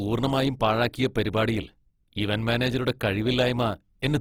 പൂർണ്ണമായും പാഴാക്കിയ പരിപാടിയിൽ ഇവന്റ് മാനേജരുടെ കഴിവില്ലായ്മ എന്നെ